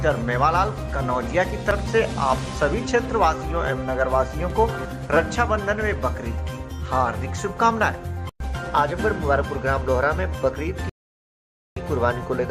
मेवालाल कनौजिया की तरफ से आप सभी क्षेत्रवासियों एवं नगरवासियों को रक्षाबंधन में बकरीद की हार्दिक शुभकामनाएं आजमगढ़ मुबारकपुर ग्राम लोहरा में बकरीद की कुर्बानी को